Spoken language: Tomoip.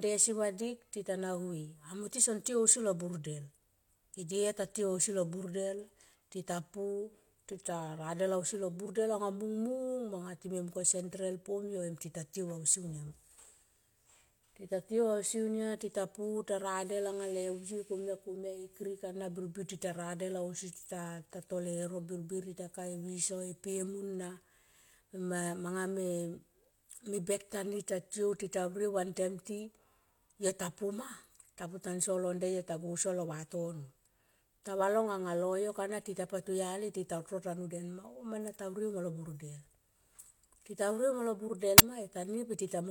nde si vadik ti ta na hue amo ti son tiou si lo bundel e die yo ta tiou si lo bundel tita pu tita radel ausi lo bundel anga mung mung ma anga time mung kone sentral pomio em ti ta tiou ausi nama tita tiou ausi ania ti ta pu ta radel anga le vei komia komia e krik ana birbir tita radel ausi tita to reuro birbir tita to e leuro birbir tita ka e viso e pemu na manga me bek ta tiou tita vriou vantem ti yo ta puma ta pu taso lon nde ta go auso lo vatono. Ta valong ango loyok ana tita pa to yali tita utor tanu den ma oh mana ta vriou molol bundel. Tita vriou molo bundel ma yo ta nir pe tita mung